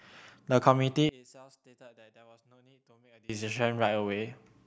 the Committee itself stated that there was no need to make a decision right away